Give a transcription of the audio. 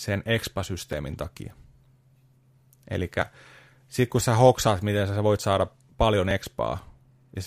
sen expa-systeemin takia. Eli sitten kun sä hoksaat, miten sä voit saada paljon expaa, ja